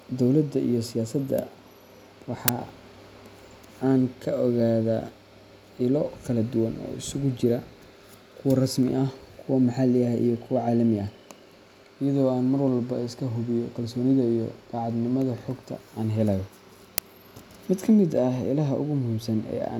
dowladda iyo siyaasadda waxa aan ka ogaadaa ilo kala duwan oo isugu jira kuwa rasmi ah, kuwa maxalli ah, iyo kuwo caalami ah, iyadoo aan mar walba iska hubiyo kalsoonida iyo daacadnimada xogta aan helayo. Mid ka mid ah ilaha ugu muhiimsan ee aan